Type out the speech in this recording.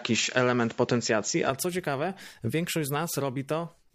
jakiś element potencjacji, a co ciekawe, większość z nas robi to